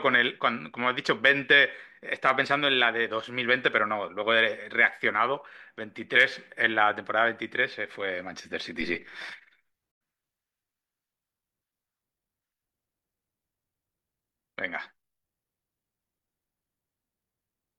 con el, con- como has dicho, veinte estaba pensando en la de 2020, pero no, luego he reaccionado. veintitrés en la temporada veintitrés se fue Manchester City, sí. Venga.